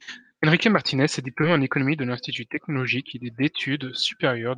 Enrique Martínez est diplômé en économie de l'Institut Technologique et d'Études Supérieures